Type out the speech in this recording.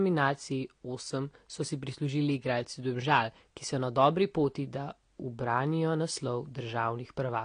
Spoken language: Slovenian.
nominacij, osem, so si prislužili igralci Domžal, ki so na dobri poti, da ubranijo naslov državnih